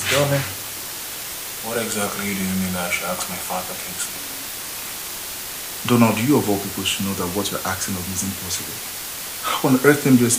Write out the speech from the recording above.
What exactly do you mean that I should ask my father, Kingsley? Donald, you of all people should know that what you're asking of me is impossible. How on earth do you expect